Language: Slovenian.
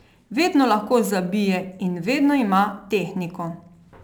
Vedno lahko zabije in vedno ima tehniko.